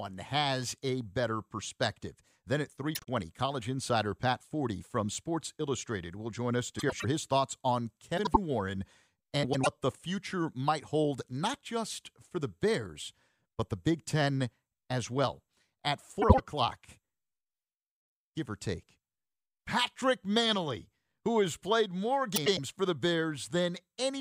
one has a better perspective. Then at 320, college insider Pat Forde from Sports Illustrated will join us to share his thoughts on Kevin Warren and what the future might hold, not just for the Bears, but the Big Ten as well. At 4 o'clock, give or take, Patrick Mannelly who has played more games for the Bears than